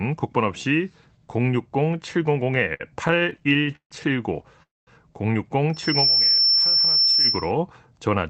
국번 없이 060-700-8179, 060-700-8179로 전화